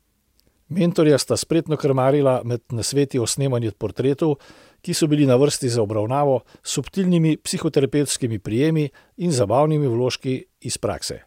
Mentorja sta spretno krmarila med nasveti o snemanju portretov, ki so bili na vrsti za obravnavo, subtilnimi psihoterapevtskimi prijemi in zabavnimi vložki iz prakse.